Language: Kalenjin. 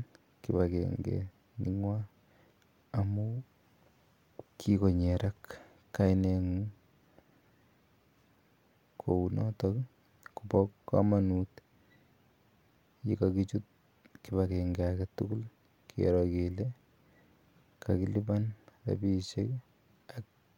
kip agenge neng'wa amu kikonyerak kaineng'ung'. Kou notok ko pa kamaut ye kakichut kip agenge age tugul kero kele kakilipan rapishek ak